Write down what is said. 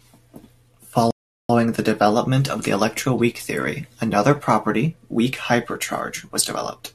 Following the development of the electroweak theory, another property, weak hypercharge, was developed.